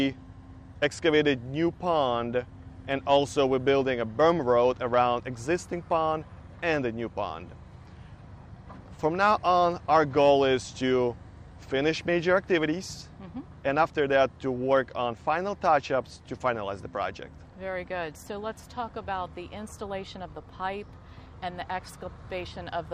good. excavated new pond and also we're building a berm road around existing pond and the new pond. From now on, our goal is to finish major activities mm -hmm. and after that to work on final touch-ups to finalize the project. Very good. So let's talk about the installation of the pipe and the excavation of the